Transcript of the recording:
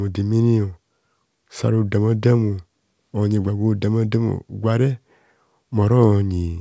odenene sarodamadam onyi gwa gwo damadam gware moronyi